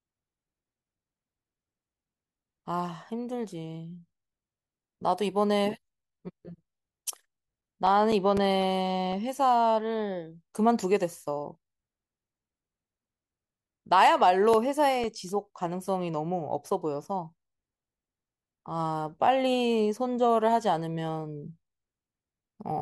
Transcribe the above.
아, 힘들지. 나도 이번에, 음, 나는 이번에 회사를 그만두게 됐어. 나야말로 회사의 지속 가능성이 너무 없어 보여서, 아, 빨리 손절을 하지 않으면,